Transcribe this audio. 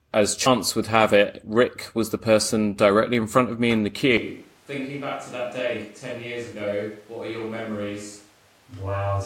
as chance would have it, Rick was the person directly in front of me in the queue. Thinking back to that day 10 years ago, what are your memories? Wow,